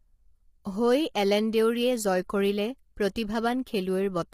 হৈ এলেন দেউৰীয়ে জয় কৰিলে প্ৰতিভাৱান খেলুৱৈৰ বঁটা